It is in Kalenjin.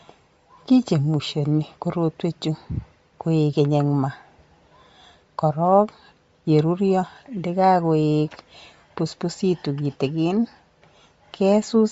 kichemushoni korotwek chuu koigeny en maa koron yeruryo yekokoibusmusitun kitikin kesut